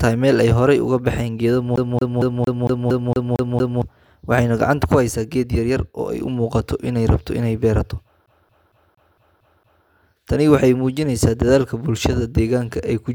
tahay meel ay hore uga baxeen geedo muus ah, waxayna gacanta ku haysaa geed yar oo ay u muuqato inay rabto inay beerato. Tani waxay muujinaysaa dadaalka bulshada deegaanka ay ugu